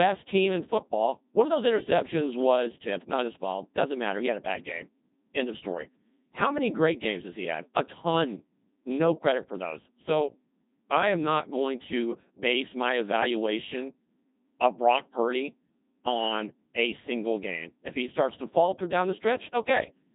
best team in football. One of those interceptions was tipped, not his fault. Doesn't matter. He had a bad game. End of story. How many great games has he had? A ton. No credit for those. So I am not going to base my evaluation of Brock Purdy on a single game. If he starts to falter down the stretch, okay,